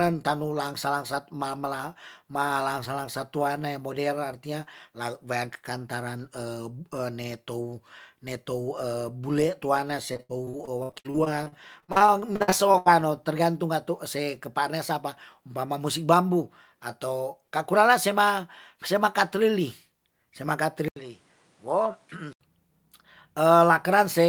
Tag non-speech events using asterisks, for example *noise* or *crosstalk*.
tanu langsa langsa ma mela ma langsa langsa tuane modern artinya, la wean ke kantaran ne tou, *hesitation* ne tou bule tuane se tou *hesitation* waki luar, ma minahasa wokano tergantung ngatu se kepare sapa ba ma musik bambu, atau ka kurala sema sema katrili, wo *hesitation* lakeran se